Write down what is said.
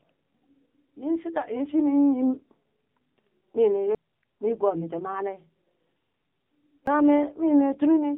yinshika in shimi yim, mi neye nigomi ti malee nyamee minee tumi mii,